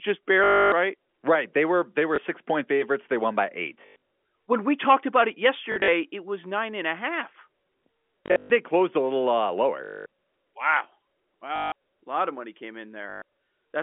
just barely right. Right. They were they were six point favorites. They won by eight. When we talked about it yesterday, it was nine and a half. Yeah, I think they closed a little uh, lower. Wow, wow, a lot of money came in there. That's